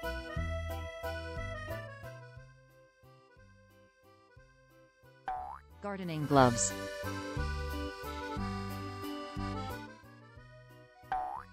gardening gloves